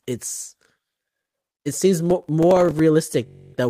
it's it seems more more realistic that